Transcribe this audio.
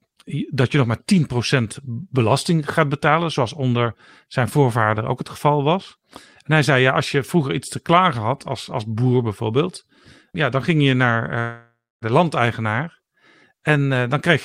dat je nog maar 10% belasting gaat betalen, zoals onder zijn voorvader ook het geval was. En hij zei, ja, als je vroeger iets te klagen had, als, als boer bijvoorbeeld, ja, dan ging je naar, de landeigenaar. En eh, dan kreeg